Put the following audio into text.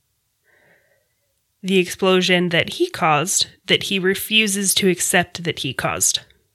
the explosion that he caused that he refuses to accept that he caused.